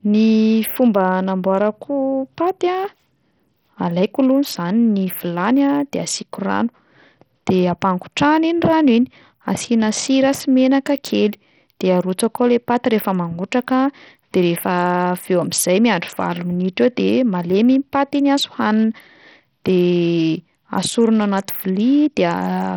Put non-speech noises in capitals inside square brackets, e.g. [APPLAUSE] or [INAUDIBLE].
Ny fomba hanamboarako paty a, alaiko aloha zany ny vilany a de asiako rano, de ampangotrahana iny rano iny, asiana sira sy menaka kely, de arotsaka ao le paty rehefa mangotraka de rehefa [HESITATION] avy eo amin'izay miandry valo minitra eo de malemy iny paty iny azo hohanina, de [HESITATION] asorina anaty vilia de [HESITATION]